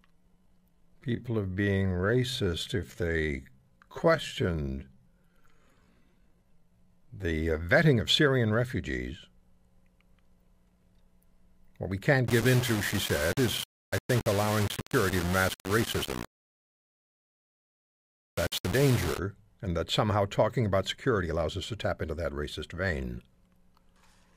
people of being racist if they questioned the uh, vetting of Syrian refugees. What we can't give in to, she said, is, I think, allowing security to mask racism. That's the danger, and that somehow talking about security allows us to tap into that racist vein